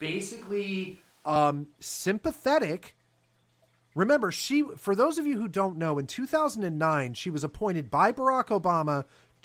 basically um, sympathetic. Remember, she for those of you who don't know, in 2009 she was appointed by Barack Obama